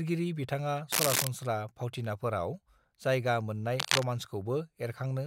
लिरगिरि बिथाङा सरासनस्त्रा फावथिनाफोराव जायगा मोन्नाय रमान्सखौबो एरखांनो